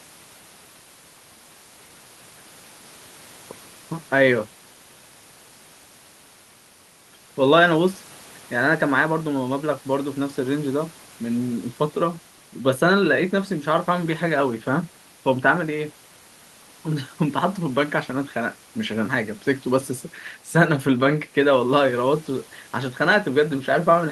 ايوه والله انا بص يعني انا كان معايا برضو مبلغ برضو في نفس الرينج ده من فتره بس انا لقيت نفسي مش عارف اعمل بيه حاجه قوي فاهم فقمت عامل ايه قمت حاطه في البنك عشان انا اتخنقت مش عشان حاجه مسكته بس س- سنه في البنك كده والله روضت عشان اتخنقت بجد مش عارف اعمل